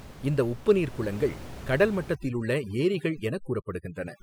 இந்த உப்புநீா் குளங்கள் கடல் மட்டத்திலுள்ள ஏாிகள் எனக் கூறப்படுகின்றன.